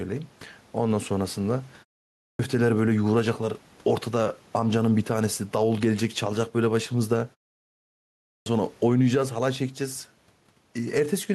söyleyeyim. Ondan sonrasında köfteler böyle yoğuracaklar. Ortada amcanın bir tanesi davul gelecek çalacak böyle başımızda. sonra oynayacağız, halay çekeceğiz. E, Ertesi gün